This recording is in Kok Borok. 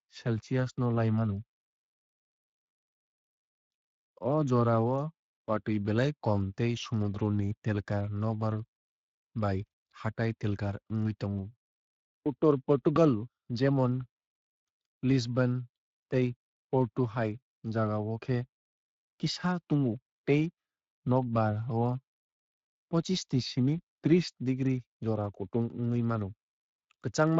celcius no lai mano. O jarao watui belai kom tei somudro ni telkar nokbar bai hatai telkar wngui tongo. Uttor portugal jemon lisban tei porto hai jagao khe kisa tungo tei nokbar o pochish ni simi treesh degree jora kutung wngui mano. Kwchangma